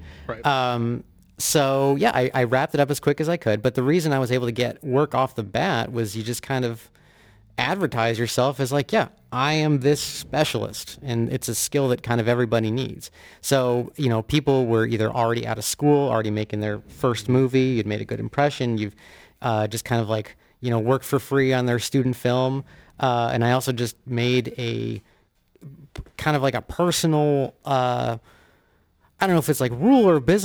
Right. Um, so yeah, I, I, wrapped it up as quick as I could. But the reason I was able to get work off the bat was you just kind of advertise yourself as like, yeah, I am this specialist, and it's a skill that kind of everybody needs. So you know, people were either already out of school, already making their first movie, you'd made a good impression, you've uh, just kind of like you know worked for free on their student film. Uh, and I also just made a kind of like a personal, uh, I don't know if it's like rule or business